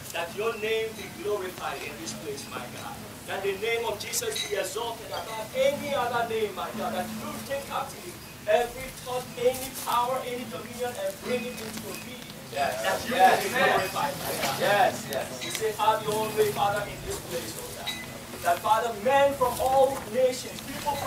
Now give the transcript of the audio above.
That your name be glorified in this place, my God. That the name of Jesus be exalted above any other name, my God. That you take captive every thought, any power, any dominion, and bring it into obedience. Yes. That you yes. will be glorified, my God. Yes, yes. We say, have your own way, Father, in this place, oh God. That, Father, men from all nations, people